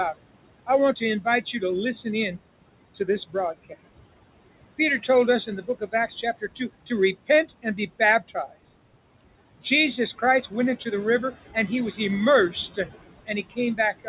about it, I want to invite you to listen in to this broadcast. Peter told us in the book of Acts, chapter 2, to repent and be baptized. Jesus Christ went into the river and he was immersed and he came back